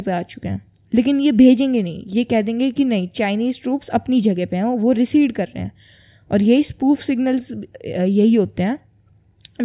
पे आ चुके हैं लेकिन ये भेजेंगे नहीं ये कह देंगे कि नहीं चाइनीज़ ट्रूप्स अपनी जगह पे हैं वो रिसीड कर रहे हैं और यही स्पूफ सिग्नल्स यही होते हैं